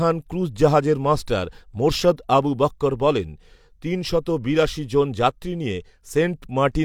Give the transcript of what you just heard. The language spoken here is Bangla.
ক্রুজ জাহাজের মাষ্টার মোর্শদ আবু বক্কর বলেন, তিনশত যাত্রী বিরাশি জন যাত্রী নিয়ে সেন্ট মাটিন